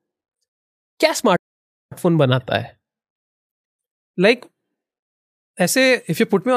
क्या स्मार्टफोन बनाता है लाइक like, ऐसे if you put me on